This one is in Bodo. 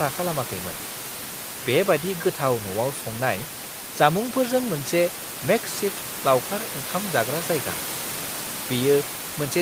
खालामाखैमोन - बेबादि गोथाव न'आव संनाय जामुंफोरजों मोनसे मेकसिफ्ट लावखार ओंखाम जाग्रा जायगा! बेयो मोनसे